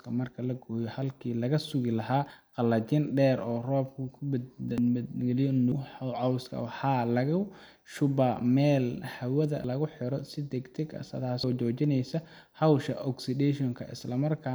marka lagoya halki lagasugi laha qalajin deer oo robka kunabad gilin cowska waxa lagashuba Mel hawadha laguhero si dagdag ah sidhas oo jojineyso howsha oxideshonka Isla markana